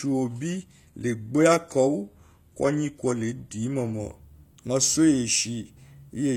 shwobi la egbo ya kowu konyi koole edayi mumo nyo bo iyeshi